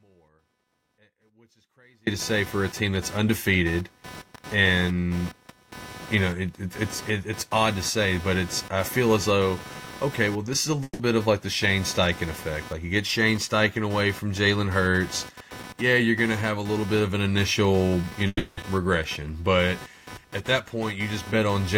to say for a team that's undefeated, and you know it, it, it's it, it's odd to say, but it's I feel as though okay, well this is a little bit of like the Shane Steichen effect. Like you get Shane Steichen away from Jalen Hurts, yeah, you're gonna have a little bit of an initial you regression, but at that point you just bet on